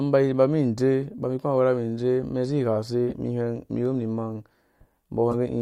on ĩba umin indze ubamum ikũ awerha maa idze umɛn izi iyha use? Umum inya umum iwumum ni imang umbɔ aka age